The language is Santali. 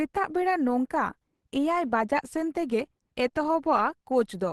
ᱥᱮᱛᱟᱜ ᱵᱮᱲᱟ ᱱᱝᱠᱟ ᱮᱭᱟᱭ ᱵᱟᱡᱟᱜ ᱥᱮᱱ ᱛᱮᱜᱮ ᱮᱛᱚᱦᱚᱵᱚᱜᱼᱟ ᱠᱳᱪ ᱫᱚ